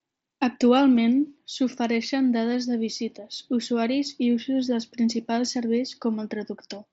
Actualment s'ofereixen dades de visites, usuaris i usos dels principals serveis, com el traductor.